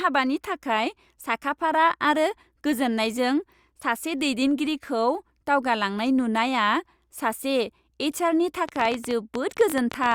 हाबानि थाखाय साखाफारा आरो गोजोन्नायजों सासे दैदेनगिरिखौ दावगालांनाय नुनाया सासे एइच आरनि थाखाय जोबोद गोजोन्थाव